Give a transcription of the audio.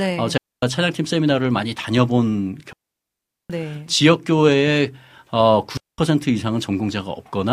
네. 어, 제가 찬양팀 세미나를 많이 다녀본 네. 지역교회에 어, 90% 이상은 전공자가 없거나